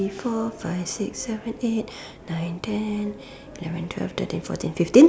four five six seven eight nine ten eleven twelve thirteen fourteen fifteen